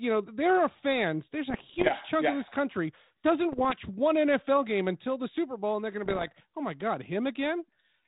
you know, there are fans. There's a huge yeah, chunk yeah. of this country doesn't watch one NFL game until the Super Bowl, and they're going to be like, "Oh my God, him again."